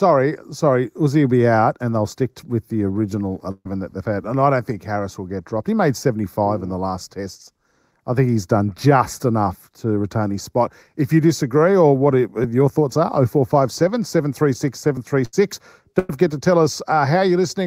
sorry, sorry. Uzi will be out, and they'll stick with the original eleven that they've had. And I don't think Harris will get dropped. He made seventy five mm. in the mm. last tests I think he's done just enough to retain his spot. If you disagree or what it, your thoughts are, 0457 736 736. Don't forget to tell us uh, how you're listening,